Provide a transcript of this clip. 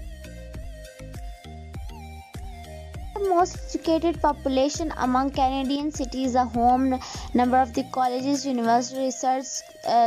most educated population among Canadian cities, a home number of the colleges, university research uh,